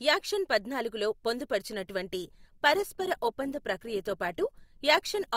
action పద్నాలుగులో పొందుపరచినటువంటి పరస్పర ఒప్పంద ప్రక్రియతో పాటు యాక్షన్